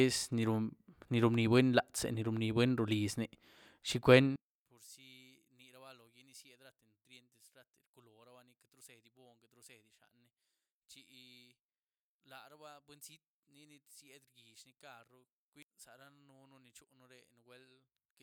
es ní run-ní rubní buny latz´e, ní rubni buny rulizní, xi cwen, purzí rniruba logí ní zied rate nutrientes, rate, rculorabaní, queityru zedí boon queitru zedí xan´ní chi laraba buny zíéet´niní zied rgyiezhní carru, queit za daënú ni chun ré nugüel